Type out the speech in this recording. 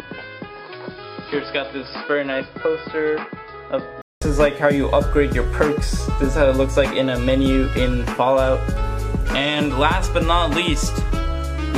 Here's got this very nice poster. Of, this is like how you upgrade your perks. This is how it looks like in a menu in Fallout. And last but not least,